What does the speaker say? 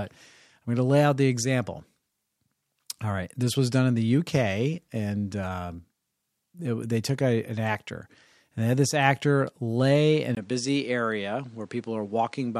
I'm going to lay out the example. All right, this was done in the UK, and um, it, they took a, an actor, and they had this actor lay in a busy area where people are walking